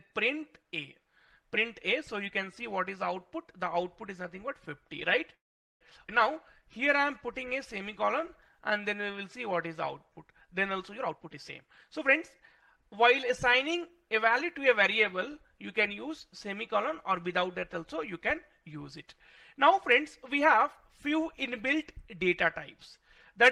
print a print a so you can see what is output the output is nothing but 50 right now here i am putting a semicolon and then we will see what is output then also your output is same so friends while assigning a value to a variable you can use semicolon or without that also you can use it now friends we have few inbuilt data types that